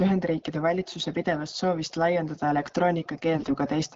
Ühendriikide valitsuse pidevast soovist laiendada elektroonikakeeldu ka teistele